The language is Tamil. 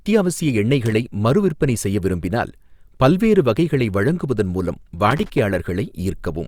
அத்தியாவசிய எண்ணெய்களை மறுவிற்பனை செய்ய விரும்பினால், பல்வேறு வகைகளை வழங்குவதன் மூலம் வாடிக்கையாளர்களை ஈர்க்கவும்.